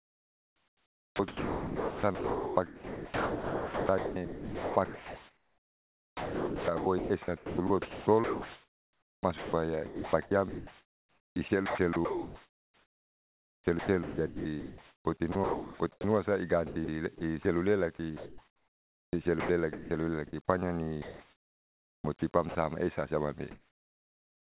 potunam makasarmaru'upaki tarus pokonya karna taetaene'e musti lapake. Jadi kalu bisa auhoi esa tutu lua tutu tolo marsuapaya i pakian i seluselu, seluselu jadi potinua potinuasai gantile iselulelaki iselulelaki iselulelai ipunyani multipamasama esa siamae.